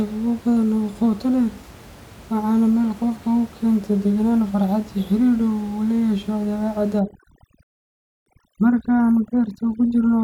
sababo badan oo qoto dheer leh, waana meel qofka u keenta deganaan, farxad iyo xiriir dhow oo uu la yeesho dabeecadda. Marka aan beerta ku jirno,